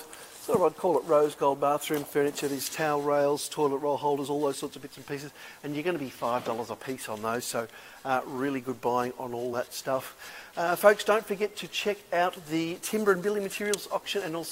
sort of I'd call it rose gold bathroom furniture, these towel rails, toilet roll holders, all those sorts of bits and pieces. And you're going to be $5 a piece on those, so uh, really good buying on all that stuff. Uh, folks, don't forget to check out the timber and building materials auction and also